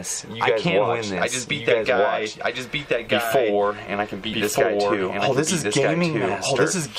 I can win this. You guys watch. I just beat that guy before, and I can beat this guy too. Oh, this is